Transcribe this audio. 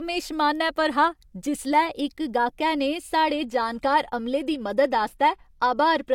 शमानै पर हा जिसलै इक गाह्कै ने साढ़े जानकार अमले दी मदद आस्तै आभार